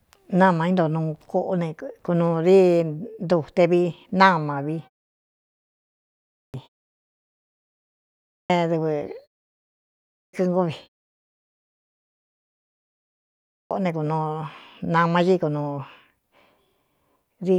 Náma ínto nuu kꞌo ekunūū di ndute vi náma vi vi nedɨv dɨkɨ́ ngo vi kōꞌó ne kun nama i kunuu di